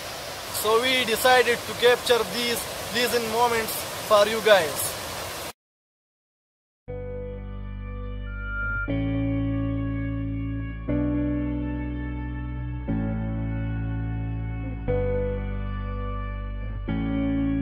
So we decided to capture these pleasant moments for you guys.